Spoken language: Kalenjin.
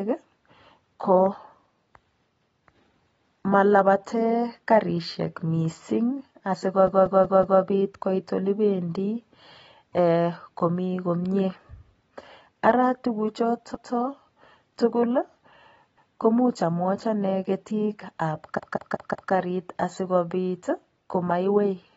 ko matkolabaten karisiek missing asigobiit kobaolekibendi komii komie aratuguk choton tugul koimuch amwachi anee ketik ab karit asigobiit komaiwei